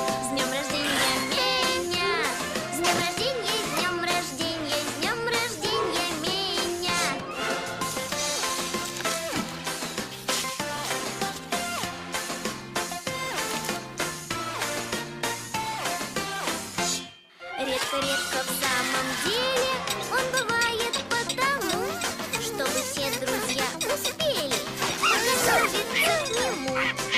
редко в самом деле он бывает потому, чтобы все друзья успели подготовиться к нему,